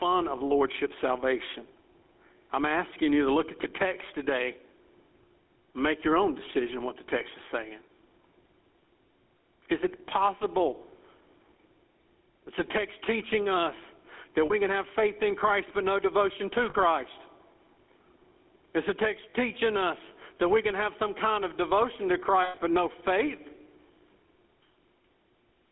fun of Lordship salvation. I'm asking you to look at the text today, make your own decision what the text is saying. Is it possible that the text teaching us that we can have faith in Christ but no devotion to Christ. It's a text teaching us that we can have some kind of devotion to Christ but no faith.